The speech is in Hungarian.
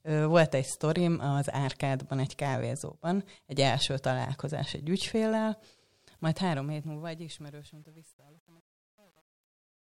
Volt egy sztorim az Árkádban, egy kávézóban, egy első találkozás egy ügyféllel, majd három hét múlva egy ismerősömtől visszahallottam, hogy hallom, hogy az XY